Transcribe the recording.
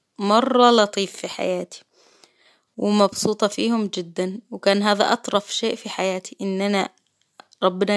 مرة لطيف في حياتي. ومبسوطة فيهم جدا، وكان هذا أطرف شيء في حياتي، إن أنا ربنا